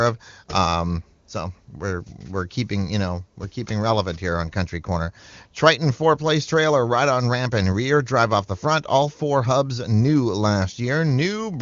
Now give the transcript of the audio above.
of um, so we're we're keeping you know we're keeping relevant here on Country Corner. Triton four place trailer right on ramp and rear drive off the front. All four hubs new last year. New